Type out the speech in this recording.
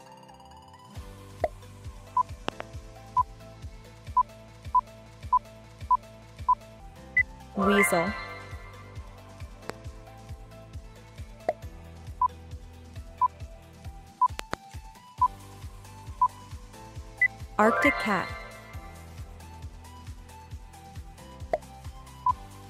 Weasel. Arctic cat.